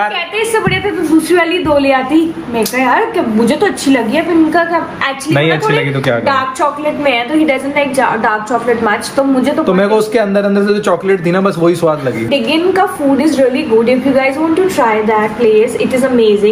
यार कहते इससे बढ़िया थे तो दूसरी वाली दो ले आती यार मुझे तो अच्छी लगी है फिर उनका एक्चुअली नहीं अच्छी लगी तो क्या डार्क चॉकलेट में है तो he doesn't like dark chocolate much तो मुझे तो तो मेरे को उसके अंदर अंदर से जो चॉकलेट थी ना बस वही स्वाद लगी डिगिन का food is really good if you guys want to try that place it is amazing